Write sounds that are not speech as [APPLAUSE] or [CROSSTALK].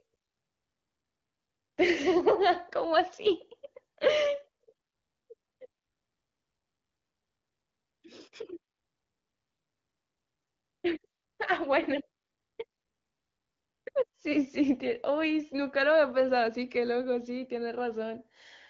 [LAUGHS] ¿cómo así? [LAUGHS] Ah, bueno, sí, sí, tie- uy, nunca lo había pensado así, qué loco, sí, tienes razón.